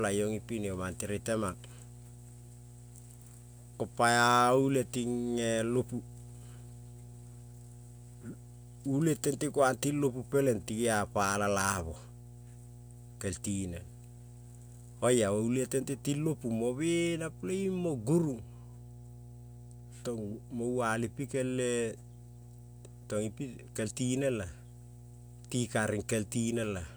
iong ipine mang tereng temang, ko pa-a ule ting-e lopu, ule tente kuang ting lopu peleng ti gea pala lamo kel tinel, oia ule tente ting lapu mo be-na peleng-ing mo gorung tong mo val ipi kele kel tinel ti karing kel tinel-a.